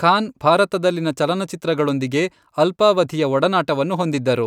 ಖಾನ್ ಭಾರತದಲ್ಲಿನ ಚಲನಚಿತ್ರಗಳೊಂದಿಗೆ ಅಲ್ಪಾವಧಿಯ ಒಡನಾಟವನ್ನು ಹೊಂದಿದ್ದರು.